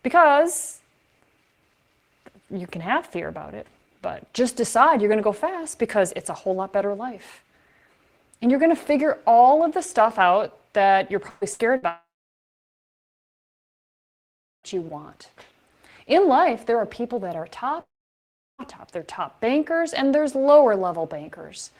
because you can have fear about it, but just decide you're going to go fast because it's a whole lot better life. And you're going to figure all of the stuff out that you're probably scared about what you want. In life, there are people that are top, not top. There are top bankers and there's lower level bankers.